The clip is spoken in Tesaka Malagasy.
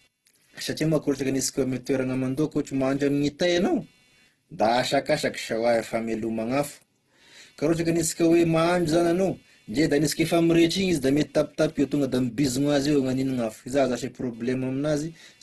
e, satria manko ohatry ka aniasika oe ame toeragny mandoaky ohatry mahandro amin'hitay anao, da asakasaky sa oa e famelomagn'afo, ka raha ohatry ka aniasika oe mahandro zany anao ndre da aniasika efa mirehatry igny izy da mety tampotampoky eo tonga da mibizigny oazy eo gn'anian'ny afo, izà zasy e prôblemo aminazy,